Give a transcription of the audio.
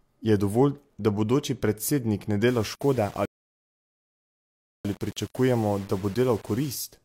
Je dovolj, da bodoči predsednik ne dela škode, ali pričakujemo, da bo delal korist?